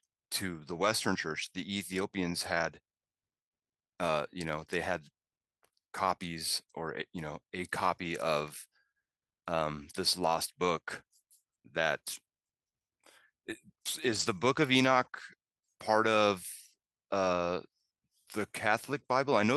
to the Western Church, the Ethiopians had, uh, you know, they had copies or you know a copy of um, this lost book that is the book of enoch part of uh, the catholic bible i know